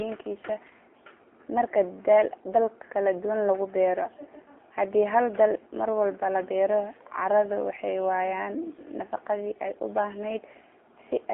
nafagoyinka marka dalagaa kaladuwan lagubero, hadhii hal daalag marwalbo labero carada waxay wayaan nafagadhii ay ubahned si